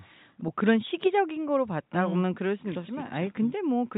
뭐 그런 시기적인 거로 봤다 고면 음, 그럴 수는 그럴 있지만 아예 근데 뭐 그게